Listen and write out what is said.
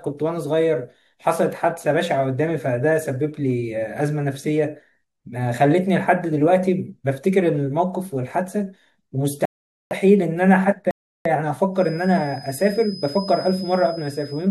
كنت وانا صغير حصلت حادثه بشعه قدامي فده سبب لي آه، ازمه نفسيه ما خلتني لحد دلوقتي بفتكر الموقف والحادثة ومستحيل ان انا حتى يعني افكر ان انا اسافر بفكر الف مرة قبل ما اسافر